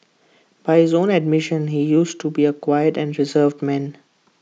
by his own admission he used to be A quiet and reserved man